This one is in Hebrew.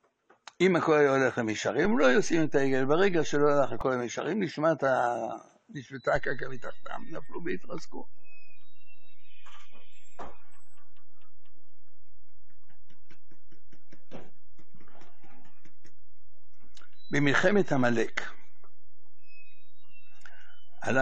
אם הכל היה הולך למישרים, לא היו עושים את העגל. ברגע שלא הלך לכל המישרים, הכל ה... נשמטה הקרקע מתחתם, נפלו והתרסקו. במלחמת עמלק עלה